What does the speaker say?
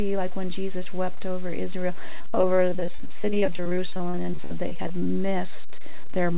be like when Jesus wept over Israel, over the city of Jerusalem, and said they had missed their